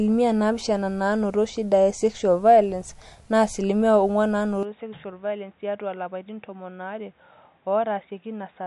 asilimia naapishana naanoto shida e sexual violence, naa asilimia ong'wan naanoto sexual violence tiatwa lapaitin tomon aare ootaasieki ina